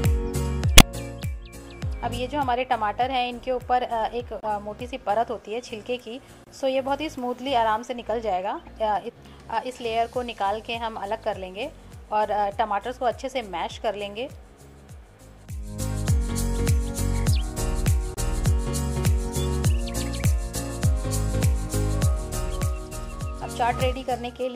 जो हमारे टमाटर हैं इनके ऊपर एक मोटी सी परत होती है छिलके की सो ये बहुत ही स्मूथली आराम से निकल जाएगा इस लेयर को निकाल के हम अलग कर लेंगे और टमाटर्स को अच्छे से मैश कर लेंगे चाट रेडी करने के